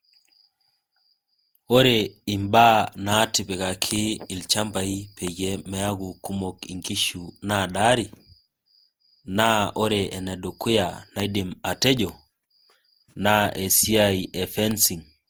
ore mbaa naatiipikaki ilchamapi peyie meeku kumok inkishu naadaari naa ore ene dukuya naidim atejo naa esiai efencing